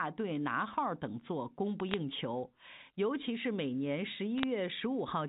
队拿号等座，供不应求。尤其是每年十一月十五号